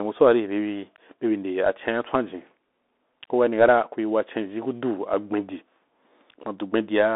butso aji be bi nde acen tswanjinu ko kani kata ri wa cen aji ku du agben dū kuma du gben dia